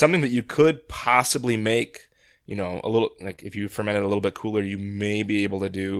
something that you could possibly make, you know, a little like if you ferment it a little bit cooler, you may be able to do